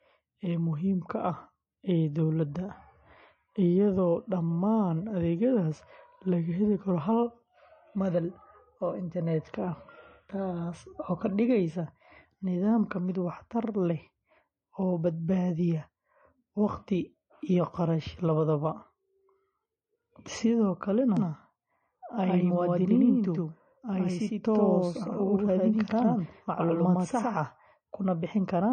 ee muhiimka ah ee dowladda, iyadoo dhammaan adeegyadaas laga heli karo hal madal oo internetka ah, taas oo ka dhigaysa nidaamka mid waxtar leh oo badbaadiya wakhti iyo kharash labadaba, sidoo kalena ay muwaadiniintu ay si toos ah ugu raadin karaan macluumaad sax ah, kuna bixin karaan